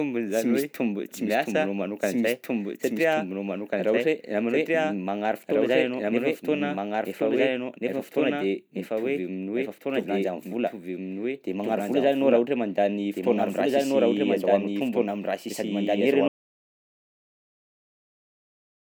mitombina izany hoe miasa tsy misy tombo- tsy misy tombony manokana zay satria raha ohatra hoe raha mana hoe magnary fotoana zany ianao nefa fotoana efa hoe rehefa fotoana de mitovy amin'ny hoe mitovy lanja am'vola de magnary vola zany ianao raha ohatra hoe mandany fotoana am'raha sisy azahoanao tombony de sady mandany hery ianao